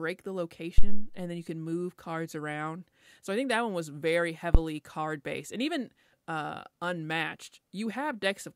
break the location and then you can move cards around. So I think that one was very heavily card based and even uh, unmatched. You have decks of